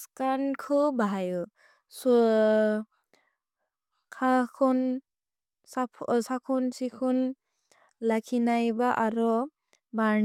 सस्कन् को बहै यो। सु खकोन् सस्कोन् सिकोन् लकिन एब अरो